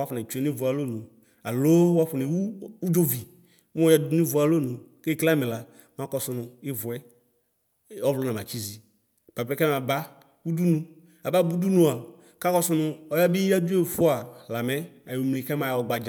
wafonetsu nivuɛ alɔnu, aloo wuafonewu udzovi mu wodu nivuɛalɔnu kekele amɛla makɔsu ivuɛ e. Ɔvlɔ nalatsiʒi; bapɛ kɛmaba udunu. Ababudunua, kakɔsu nu ɔyabeyǝduie ufuaa lamɛ ayomli kɛmaɣɔgbadza